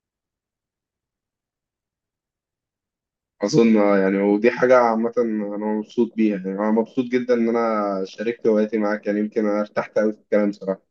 اظن آه، يعني ودي حاجه عامه انا مبسوط بيها يعني انا مبسوط جدا ان انا شاركت هواياتي معاك يعني يمكن انا ارتحت قوي في الكلام صراحه